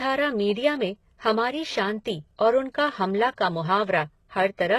media में, हमारी शान्ति, और उनका हमला का मुहावरा, हर तरफ़